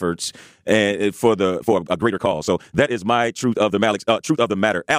efforts and for the for a, greater cause. So that is my truth of the malix uh, truth of the matter. Alex,